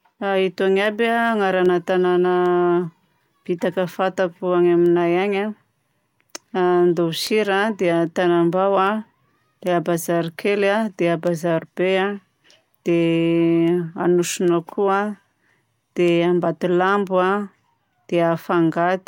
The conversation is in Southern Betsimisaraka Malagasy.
Itony aby agnarana tanagna bitaka fantako agny aminay agny a: Andovosira, dia Antanambao a, dia Abazarikely a, dia Abazaribe a, dia Anosinakoho a, dia Ambatolampo a, dia Afangato.